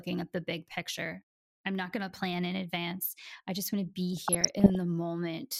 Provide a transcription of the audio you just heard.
looking at the big picture. I'm not going to plan in advance. I just want to be here in the moment